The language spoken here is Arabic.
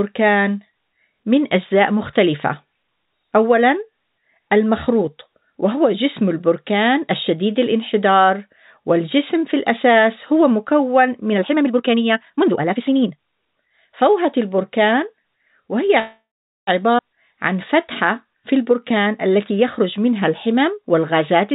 البركان من أجزاء مختلفة أولاً المخروط وهو جسم البركان الشديد الانحدار والجسم في الأساس هو مكون من الحمم البركانية منذ آلاف السنين فوهة البركان وهي عبارة عن فتحة في البركان التي يخرج منها الحمم والغازات